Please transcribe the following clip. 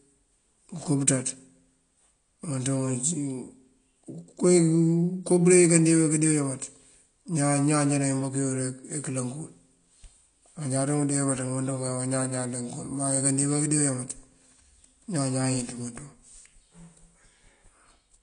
ngënko pëţaţ ngëmënţun ngun sí. unko bëreŋ uwí kandee ba kënde uyámaţ iñaan, iñaan ajá nawín bá uwul këlënk. Amat ngáandíţ ngunk kandee uyámaţ má ngí kandee ngun uyámaţ iñaan najá nawín ngël nëlënk.